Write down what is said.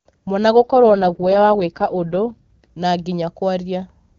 mwana gũkorwo na gũoya wa gũĩka ũndũ na nginya kwaria.